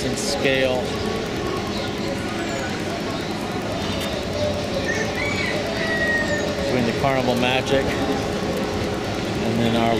in scale. between the Carnival Magic and then our